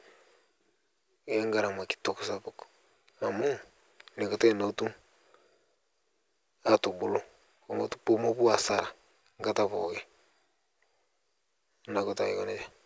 engarama kitok sapuk amu niakatai naa etum atubulu pomopuo asara nkata pooki naaku taa aikoneja.